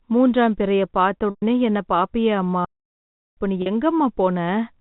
மூன்றாம் பிறைய பார்த்த உடனே என்ன பாப்பீயே அம்மா, இப்ப நீ எங்க அம்மா போன?